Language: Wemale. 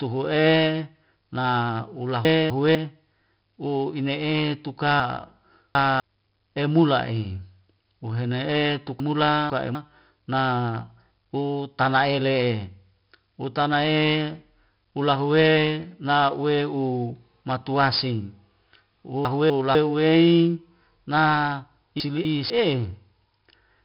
hu'e na ulahuwe u ine'e tuka emula'i uhena'e tuka emula na hutana'ele hutana e hulahuwe na uwe u matuasi u lahuwei uwei na isili'e